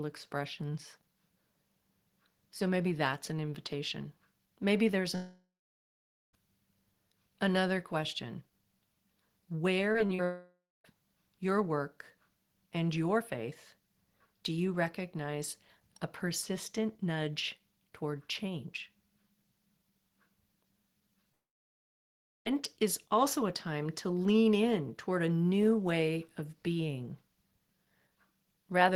expressions. So maybe that's an invitation. Maybe there's Another question where in your your work, and your faith do you recognize a persistent nudge toward change? Lent is also a time to lean in toward a new way of being. Rather